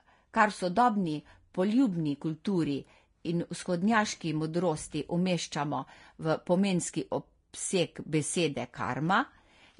kar v sodobni poljudni kulturi in vzhodnjaški modrosti umeščamo v pomenski obseg besede karma,